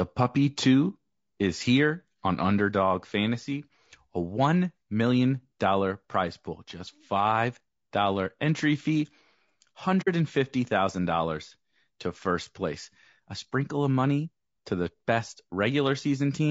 Puppy 2 is here on Underdog Fantasy, a $1 million prize pool, just $5 entry fee, $150,000 to first place, a sprinkle of money to the best regular season